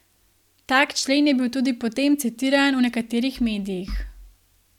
Tak člen je bil tudi potem citiran v nekaterih medijih.